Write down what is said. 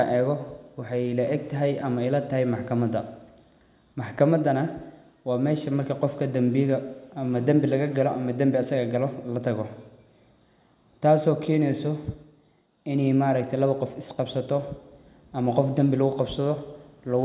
ego, waxay ilaegtexay ama ilataxay maxkamada, maxkamada wa mesha marki gofka dambiga ama dambi lagagalo ama dambi asaga galoo latago, taaso keneyso ini maarakte lawa gof iskugabsato ama gof dambi lagugabsado